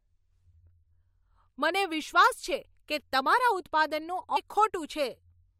મને વિશ્વાસ છે કે તમારા ઉત્પાદનનું ખોટું છે.